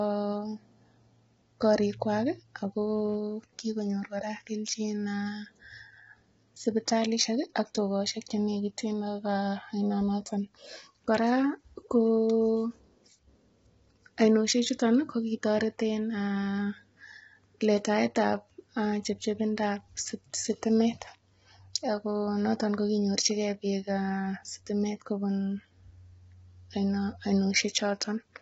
korikwak ago kigonyor kora kelchin sipitalishek ak tugoshek che negiten ak oinonoton. Kora ko oinoshek chuton kogitoret en letaet ab chepchebindap sitimet ago noton koginyorchige biik sitimet kobun oinoshek chotet.